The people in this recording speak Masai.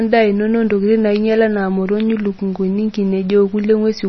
endaa inono ntokitin naainyial enaa motonyi, lukunguni, ngineji wokulie ng'uesi